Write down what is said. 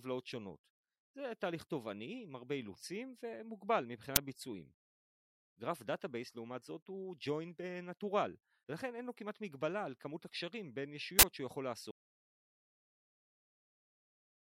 טבלאות שונות. זה תהליך תובעני עם הרבה אילוצים ומוגבל מבחינת ביצועים. גרף דאטאבייס לעומת זאת הוא join בנטורל, ולכן אין לו כמעט מגבלה על כמות הקשרים בין ישויות שהוא יכול לעשות.